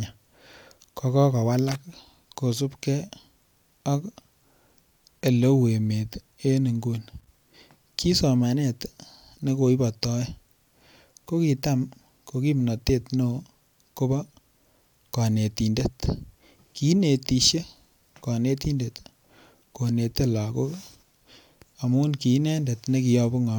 ko kowalak kosubge Oleu emet en nguni ki somanet ne koibitoe ko kitam ko kimnatet neo kobo kanetindet kiinetisie kanetindet konete lagok amun ki inendet ne ki yobu